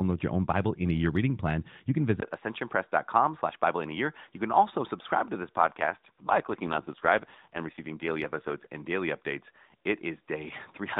download your own Bible in a year reading plan, you can visit ascensionpress.com slash Bible in a year. You can also subscribe to this podcast by clicking on subscribe and receiving daily episodes and daily updates. It is day